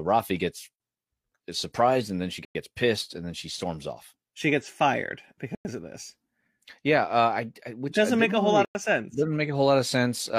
Raffi gets surprised, and then she gets pissed, and then she storms off. She gets fired because of this. Yeah, uh, I, I which doesn't I make a whole really, lot of sense. Doesn't make a whole lot of sense.